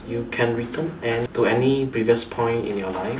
you can return any to any previous point in your life